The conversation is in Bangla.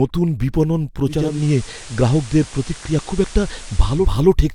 নতুন বিপণন প্রচারাভিযান নিয়ে গ্রাহকদের প্রতিক্রিয়া খুব একটা ভালো ঠেকছে